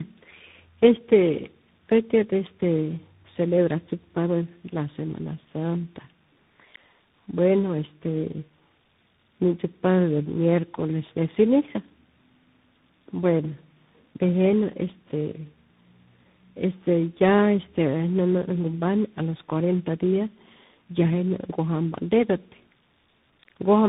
este äjtyät este celebratzäkpatät la semana santa, bueno este ni'ntzäkpatät del miercoles de ceniza, bueno tejenä este este ya este nä näm äj nkumpane a los cuarenta dias, ya jenä nkojampa'ntetät,